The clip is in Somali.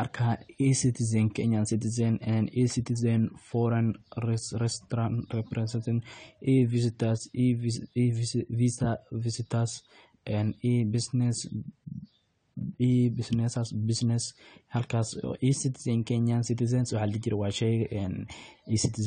arka ah is citizen kenyan citizen and i citizen foreign restaurant representing i visitors i visa visa visitors and i business i business business halkaas is citizen kenyan citizens waxaa lijri wayshay and i citizen